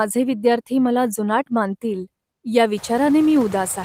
माझे विद्यार्थी मला जुनाट मानतील या विचाराने मी उदास